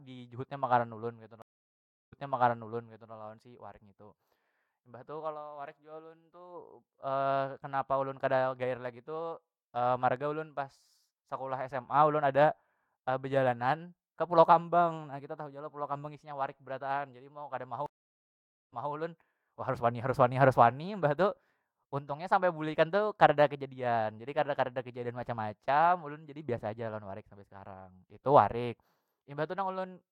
dijuhutnya makanan ulun ketu lawan si warik ngitu. Mbah tu kalo warik jua ulun tu kenapa ulun kada gaer lagi tu marga ulun pas sekulah sma ulun ada bejalanan kepulau kambang na kita tahu ja kalo pulau kambang isi nya warik berataan jadi mau kada mau ulun wah harus wani harus wani harus wani mbah tu untungnya sampai bulikan tu karada kejadian jadi karada kejadian macam- macam ulun jadi biasa aja lawan warik sampai sekarang itu warik imbah tu yang ulun